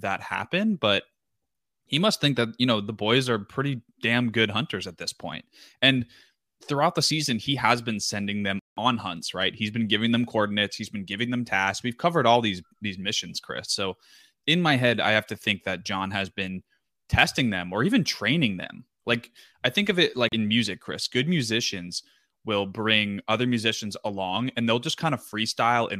that happened, but he must think that, you know, the boys are pretty damn good hunters at this point. And throughout the season, he has been sending them on hunts, right? He's been giving them coordinates, he's been giving them tasks. We've covered all these these missions, Chris. So in my head, I have to think that John has been testing them or even training them. Like I think of it like in music, Chris. Good musicians will bring other musicians along and they'll just kind of freestyle